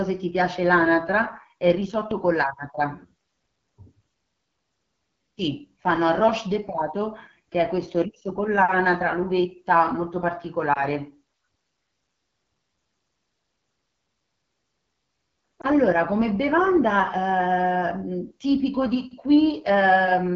se ti piace l'anatra, è il risotto con l'anatra. Sì, fanno arroz de pato, che è questo riso con l'anatra, l'uvetta, molto particolare. Allora, come bevanda ehm, tipico di qui, ehm,